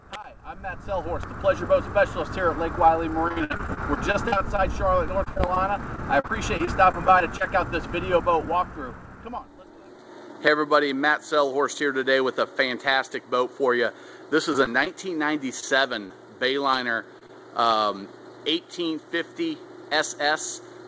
I'm Matt Sellhorse, the pleasure boat specialist here at Lake Wylie Marina. We're just outside Charlotte, North Carolina. I appreciate you stopping by to check out this video boat walkthrough. Come on. Hey everybody, Matt Sellhorse here today with a fantastic boat for you. This is a 1997 Bayliner um, 1850 SS.